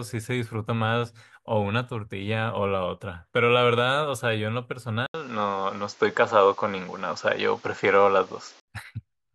sí se disfruta más o una tortilla o la otra. Pero la verdad, o sea, yo en lo personal no, no estoy casado con ninguna, o sea, yo prefiero las dos.